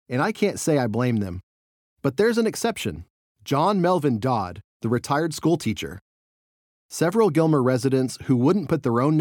and I can't say I blame them. But there's an exception John Melvin Dodd, the retired schoolteacher. Several Gilmer residents who wouldn't put their own